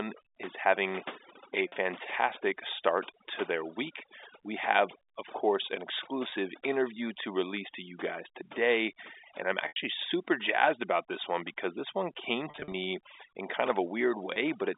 is having a fantastic start to their week. We have of course, an exclusive interview to release to you guys today. And I'm actually super jazzed about this one because this one came to me in kind of a weird way, but it